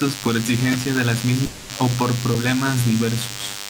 por exigencia de las mismas o por problemas diversos.